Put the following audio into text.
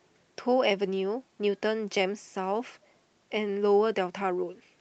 Toh Avenue Newton Gems South and Lower Delta Road